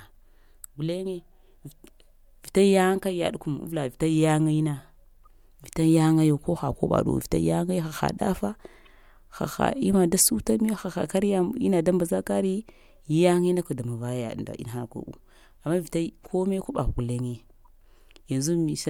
guleye vita yayaka yaɗ kam avla vita yaygina vita yayao ko ha koɓaɗuwo yayai haha ɗafa, haha imma da suta miyo, haha kariya inna da mbaza kari yaŋina kə damava yaɗ nda ina hako aŋ vita ya kome koɓagh guleŋe yanzu misali